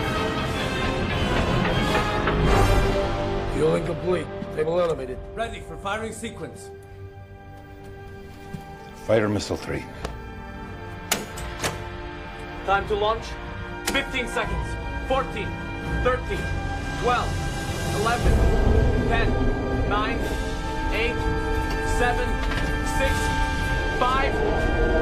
complete. Table elevated. Ready for firing sequence. Fighter missile three. Time to launch. 15 seconds. 14, 13, 12, 11, 10, 9, 8, 7,